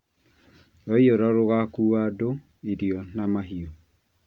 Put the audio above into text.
Rwaiyũra rũgakua andũ, irio na mahiũ